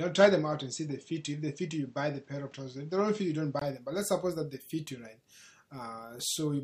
to try them out and see they fit you. If they fit you, you buy the pair of trousers. If they don't fit you, don't buy them. But let's suppose that they fit you, right? Uh, so you